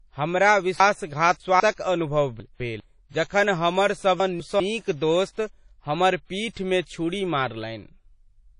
हमरा विश्वासघातक अनुभव भेल जखन हमर सभसँ नीक दोस्त हमर पीठमे छुरी मारलनि।